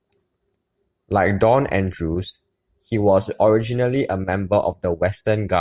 Like Don Andrews, he was originally a member of the Western Guard